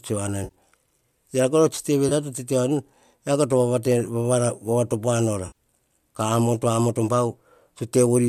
tsue na ven yiara tsi te, to tete wa nor veni. Yiara to va to puana nora, ka amoto, amoto bau, tsa te vori